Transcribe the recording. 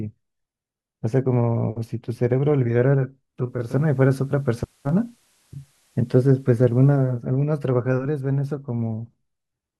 o sea, como si tu cerebro olvidara tu persona y fueras otra persona. Entonces, pues algunas, algunos trabajadores ven eso como,